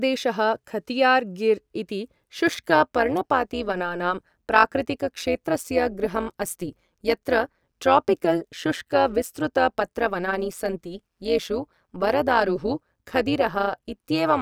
प्रदेशः खथियार् गिर् इति शुष्कपर्णपातिवनानां प्राकृतिकक्षेत्रस्य गृहम् अस्ति, यत्र ट्रोपिकल् शुष्कविस्तृतपत्रवनानि सन्ति येषु वरदारुः, खदिरः